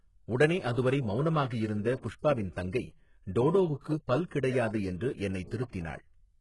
உடனே அதுவரை மௌனமாக இருந்த புஷ்பாவின் தங்கை டோடோவுக்கு பல் கிடையாது என்று என்னை திருத்தினாள்.